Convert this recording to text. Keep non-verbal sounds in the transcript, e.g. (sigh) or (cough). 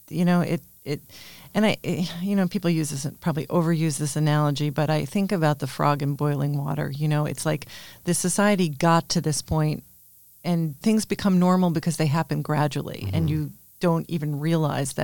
you know, it, it, and I, (sighs) you know, people use this probably overuse this analogy, but I think about the frog in boiling water. You know, it's like the society got to this point, and things become normal because they happen gradually, mm-hmm. and you don't even realize